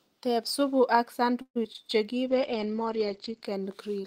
teeb supuak sandwich chegiibe en moriah chichen grill